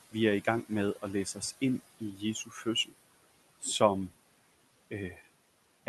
vi er i gang med at læse os ind i Jesu fødsel, som øh,